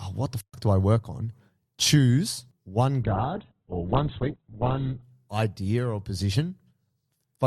oh, what the fuck do I work on? Choose one guard or one sweep, one idea or position,